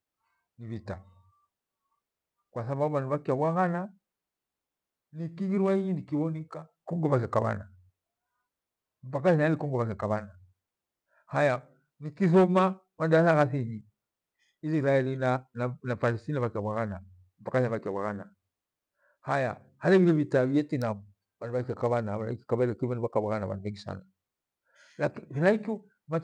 Vita kwathababu bhandu bhakyabhaghana nikighirwa inyi nikibhonika Congo bhakya kabhana mpaka ithangali Congo bhakyaka bhana. Haya nikithoma madaratha gha dini Israeli na Palestina bhakyabhaaghana mpaka ithanyali bhakyabhaghana. Haya, haleghire bhita ya Vietinamu bhandu bhalekyakabhana bhakabhwaghana bhandu bhengi sana. He- Henaikyo